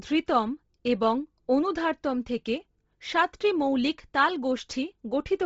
ধৃতম এবং অনুধার্তম থেকে সাতটি মৌলিক তাল গোষ্ঠী গঠিত